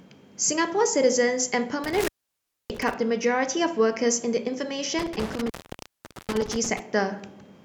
Singapore citizens and permanent up the majority of workers in the information sector